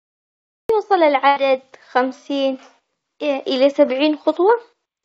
يوصل العدد خمسين إلى سبعين ألف خطوة،